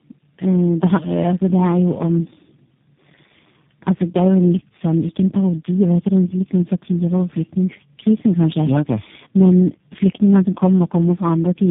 Eh, det, eh, altså, det er jo om Altså, det er jo en litt sånn, ikke en parodi, og heter det en litt sånn satire over flyktningkrisen, kanskje. Ja, okay. Men flyktningene som kommer, kommer fra andre